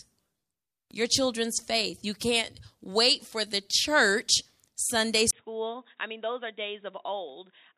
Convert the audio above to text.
your children's faith. You can't wait for the church, Sunday school. I mean, those are days of old.